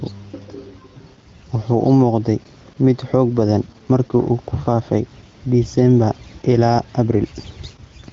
wuxuu u muuqday mid xoog badan markii uu ku faafay Disembar ilaa Abriil.